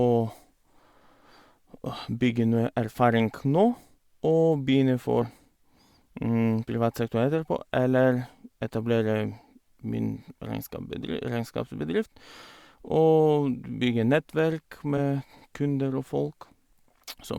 å bygge noe erfaring nå, og begynne for privat sektor etterpå, eller etablere min regnskapbedri regnskapsbedrift og d bygge nettverk med kunder og folk som